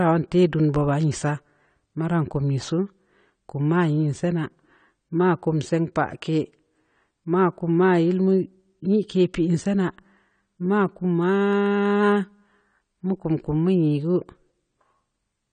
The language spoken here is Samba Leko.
meraun tə dun bubə ii sa'a mara ku me suu ku ma yē suna'a makam siin pa kծa makum ma yelme ye kծa pə in sii na'a maku məə mukum kum muye gue